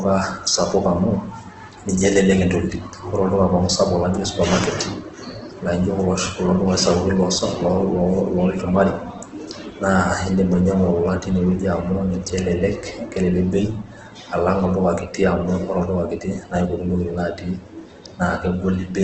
sapuk amuu , ninye elelek intokitin, ore olduka pookin sapuk laijo supermarket , laijo kulo dukai sapuki loo loo ilshumari naa idim ainyang'u ilolan tine wueji amuu ninche elelek, kelelek bei alang olduka kiti amu ore olduka kiti na kuti ntokitin natii naa kegoli